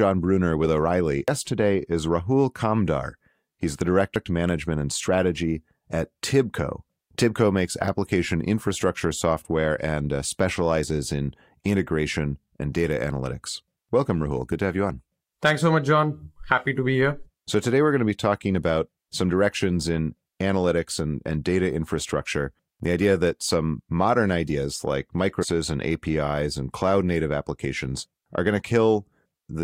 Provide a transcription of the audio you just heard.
Jon Bruner with O'Reilly, guest today is Rahul Kamdar. He's the Director Product Management and Strategy at Tibco. Tibco makes application infrastructure software and uh, specializes in integration and data analytics. Welcome, Rahul. Good to have you on. Thanks so much, John. Happy to be here. So, today we're going to be talking about some directions in analytics and, and data infrastructure. The idea that some modern ideas like microservices and APIs and cloud native applications are going to kill the